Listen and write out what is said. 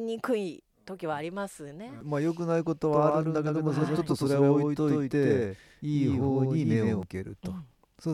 にくい時はありますね。まあ良くないことはあるんだけども、はい、ちょっとそれを置いといていい方に目を向けると。うん、そ